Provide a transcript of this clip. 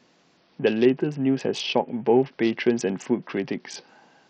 the latest news has shocked both patrons and food critics